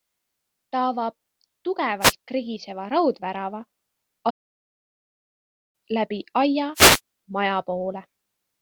Ta avab tugevalt krigiseva raudvärava, läbi aia maja poole.